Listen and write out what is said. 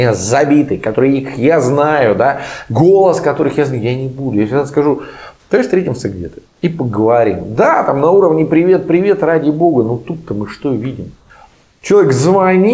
забитый, которые их я знаю, да, голос которых я знаю, я не буду, я всегда скажу, то есть встретимся где-то и поговорим. Да, там на уровне привет-привет, ради бога, но ну тут-то мы что видим? Человек звонит,